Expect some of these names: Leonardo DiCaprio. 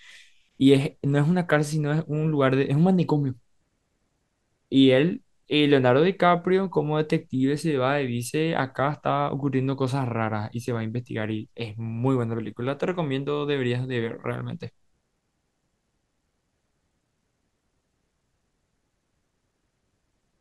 Y es, no es una cárcel, sino es un lugar de, es un manicomio. Y él, eh, Leonardo DiCaprio, como detective, se va y dice, acá está ocurriendo cosas raras y se va a investigar. Y es muy buena película. Te recomiendo, deberías de ver realmente.